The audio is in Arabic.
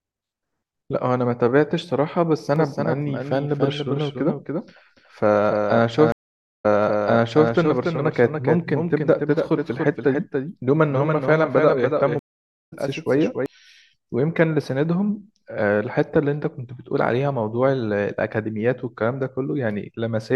لا هو انا ما تابعتش صراحه بس انا بما اني فان لبرشلونه وكده فانا شفت ان برشلونه كانت ممكن تبدا تدخل في الحته دي لولا ان هم فعلا بداوا يهتموا بالاسيتس شويه ويمكن لسندهم آه، الحتة اللي انت كنت بتقول عليها موضوع ال- الأكاديميات والكلام ده كله يعني لمسية